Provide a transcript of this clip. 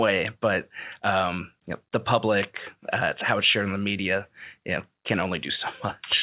way. But um, you know, the public, uh, how it's shared in the media, you know, can only do so much.